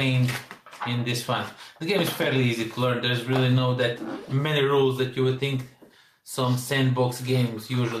in this one. The game is fairly easy to learn, there's really no that many rules that you would think some sandbox games usually